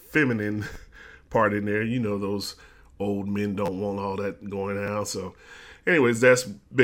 feminine part in there. You know, those old men don't want all that going on. So, anyways, that's basically